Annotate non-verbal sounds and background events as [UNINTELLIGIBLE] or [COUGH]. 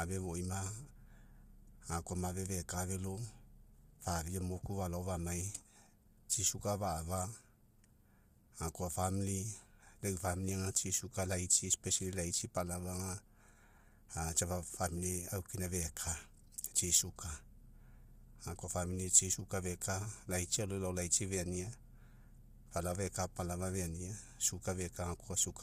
mafe foima gakoa mafe fekavelo, fafia moku falao famai, tsi suga fa'afa, gakoa [UNINTELLIGIBLE] lau eu [UNINTELLIGIBLE] ga, tsi, suga, laitsi [UNINTELLIGIBLE] laitsi, palave ga, a safa [UNINTELLIGIBLE] afakina feka, tsi suga, gakoa [UNINTELLIGIBLE] tsi suga feka, latsi alo elao, laitsi feania, palava eka, palava feania suga feka gakoa, suga